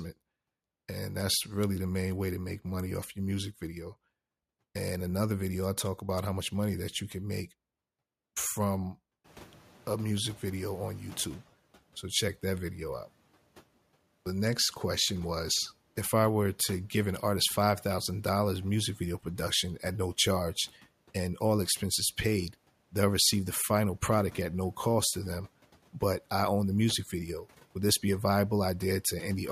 And that's really the main way to make money off your music video. And another video, I talk about how much money that you can make from a music video on YouTube. So check that video out. The next question was if I were to give an artist five thousand dollars music video production at no charge and all expenses paid, they'll receive the final product at no cost to them, but I own the music video. Would this be a viable idea to indie